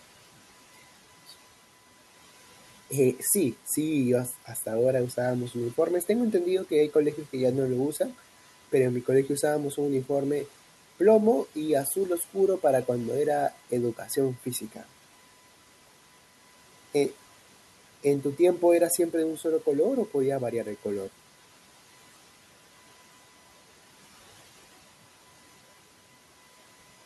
Eh, sí, sí, yo has- hasta ahora usábamos uniformes. Tengo entendido que hay colegios que ya no lo usan, pero en mi colegio usábamos un uniforme plomo y azul oscuro para cuando era educación física. Eh, ¿en tu tiempo era siempre de un solo color o podía variar el color?